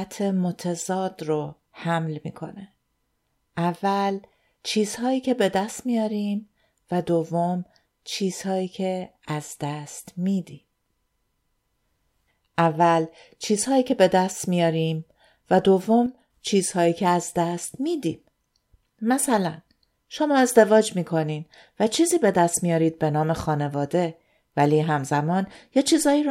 متضاد رو حمل میکنه. اول چیزهایی که به دست میاریم و دوم چیزهایی که از دست میدی. اول چیزهایی که به دست میاریم و دوم چیزهایی که از دست میدیم. مثلا شما ازدواج میکنین و چیزی به دست میارید به نام خانواده ولی همزمان یا چیزایی رو